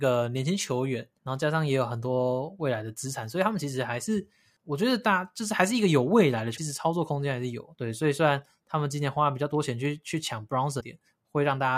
个年轻球员，然后加上也有很多未来的资产，所以他们其实还是我觉得大就是还是一个有未来的球其实操作空间还是有对，所以虽然他们今年花比较多钱去去抢 Bronson 点，会让大家